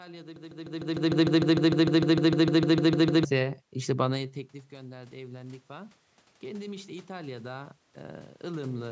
İtalya'da giderse işte bana teklif gönderdi, evlendik falan. Kendim işte İtalya'da e, ılımlı,